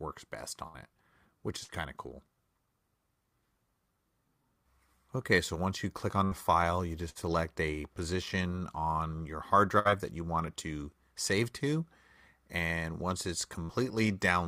works best on it, which is kind of cool. Okay, so once you click on the file, you just select a position on your hard drive that you want it to save to and once it's completely